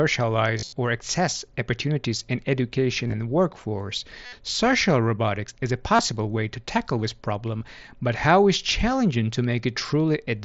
socialized or access opportunities in education and workforce. Social robotics is a possible way to tackle this problem, but how is challenging to make it truly